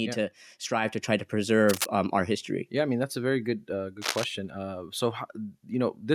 yeah. to strive to try to preserve um, our history. Yeah, I mean that's a very good uh, good question. Uh, so you know this